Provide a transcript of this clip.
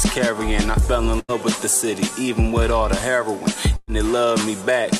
is carrying. I fell in love with the city, even with all the heroin. And it loved me back,